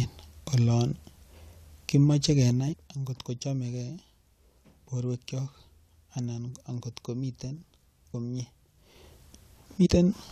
olon kimoche kenai angot ko kochome borwekyok anan angot komiten komie miten